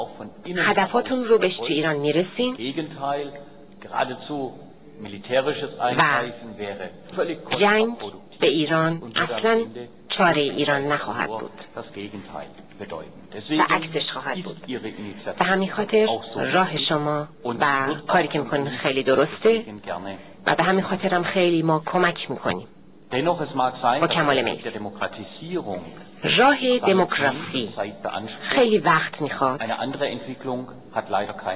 هدفاتون رو بهش تو ایران میرسین و جنگ به ایران اصلا چاره ایران نخواهد بود و عکسش خواهد بود به همین خاطر راه شما و کاری که میکنید خیلی درسته و به همین خاطر هم خیلی ما کمک میکنیم با کمال میل راه دموکراسی خیلی وقت میخواد